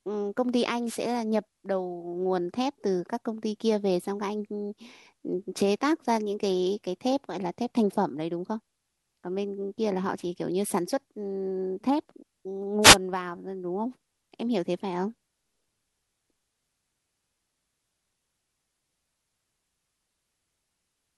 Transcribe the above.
ừ, công ty anh sẽ là nhập đầu nguồn thép từ các công ty kia về xong các anh ừ, chế tác ra những cái cái thép gọi là thép thành phẩm đấy đúng không? Còn bên kia là họ chỉ kiểu như sản xuất ừ, thép nguồn vào thôi, đúng không? Em hiểu thế phải không?